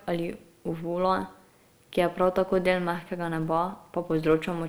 ali uvula, ki je prav tako del mehkega neba, pa povzroča